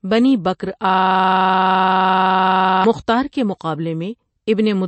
بنی بکر مختار کے مقابلے میں ابن